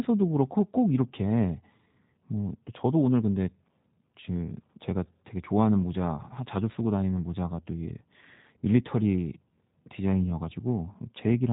그렇고 꼭 이렇게 뭐 저도 오늘 근데 그 제가 되게 좋아하는 모자 자주 쓰고 다니는 모자가 또 이게 밀리터리 디자인이어가지고 제 얘기를